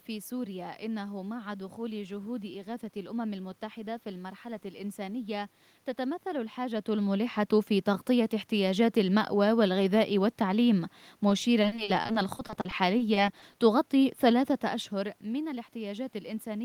في سوريا إنه مع دخول جهود إغاثة الأمم المتحدة في المرحلة الإنسانية تتمثل الحاجة الملحة في تغطية احتياجات المأوى والغذاء والتعليم مشيرا إلى أن الخطط الحالية تغطي ثلاثة أشهر من الاحتياجات الإنسانية